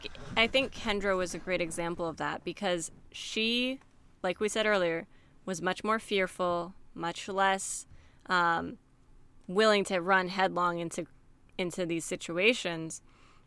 I think Kendra was a great example of that because she, like we said earlier, was much more fearful, much less um, willing to run headlong into into these situations.